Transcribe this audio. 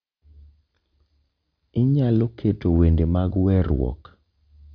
Inyialo keto wende mag weruok